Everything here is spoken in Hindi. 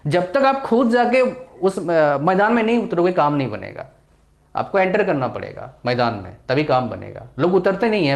जब तक आप खुद जाके उस मैदान में नहीं उतरोगे काम नहीं बनेगा आपको एंटर करना पड़ेगा मैदान में तभी काम बनेगा लोग उतरते नहीं हैं